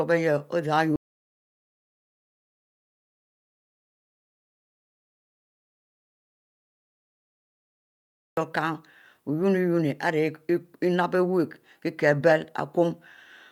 ozan ouin ouin ari inap wu ikum